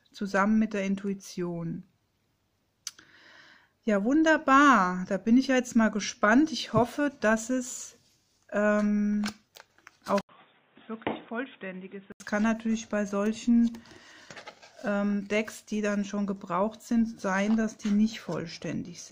zusammen mit der Intuition. Ja, wunderbar. Da bin ich jetzt mal gespannt. Ich hoffe, dass es ähm, auch wirklich vollständig ist. Das kann natürlich bei solchen ähm, Decks, die dann schon gebraucht sind, sein, dass die nicht vollständig